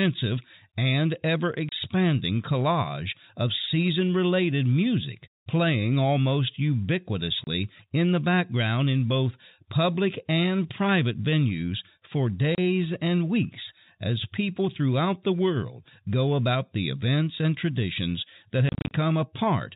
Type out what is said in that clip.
extensive and ever expanding collage of season related music playing almost ubiquitously in the background in both public and private venues for days and weeks as people throughout the world go about the events and traditions that have become a part